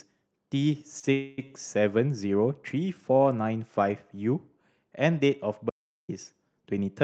T six seven zero three four nine five U and date of birth is twenty